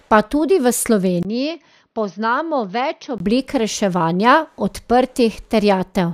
pa tudi v Sloveniji poznamo več oblik reševanja odprtih terjatev.